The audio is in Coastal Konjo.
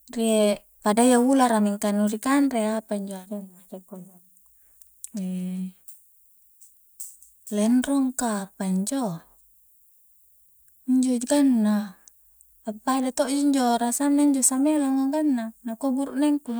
Rie padayya ulara mingka nu ri kanre apanjo arenna de kodong lenrong ka apanjo injo ji ganna appada to' ji njo rasanna injo samelang a ganna nakua burukneng ku